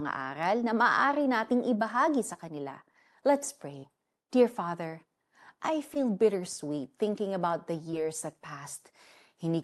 mga aral na maaari nating ibahagi sa kanila. Let's pray. Dear Father, I feel bittersweet thinking about the years that passed hindi